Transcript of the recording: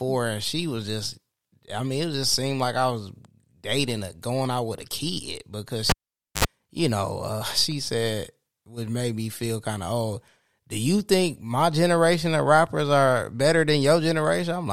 and she was just, I mean, it just seemed like I was dating, a, going out with a kid because you know, uh, she said, which made me feel kind of old. Do you think my generation of rappers are better than your generation? I'm